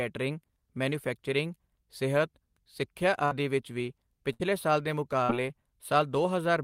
catering, manufacturing, ਸਿਹਤ, ਸਿੱਖਿਆ ਆਦਿ ਵਿੱਚ ਵੀ ਪਿਛਲੇ ਸਾਲ ਦੇ ਮੁਕਾਬਲੇ ਸਾਲ ਦੋ ਹਜ਼ਾਰ